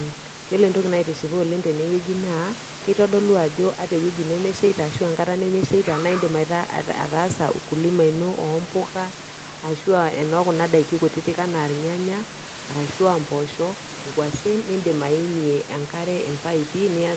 yiolo entoki naitishipa tene wueji naa kitodolu atu ata ewueji nemeshaita naa indiim ataasa ukulima oombuka ashua enookuna daiki kutitik enaa irnyanya ashua impooshok, inkuashen ashua indiim aimie enkare impaipi nias